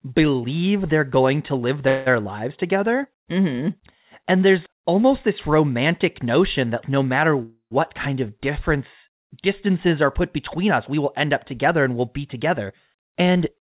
believe they're going to live their lives together. hmm And there's almost this romantic notion that no matter what kind of difference distances are put between us, we will end up together and we'll be together. And